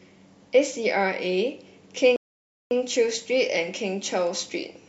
A C R A Keng Cheow Street and Keng Cheow Street